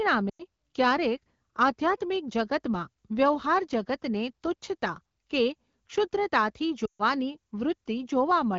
પરિણામે, ક્યારેક, આઘ્યાત્મિક જગતમાં, વ્યવહાર જગતને તુચ્છતા, કે, ક્ષૂદ્રતાથી જોવાની, વૃત્તિ જોવા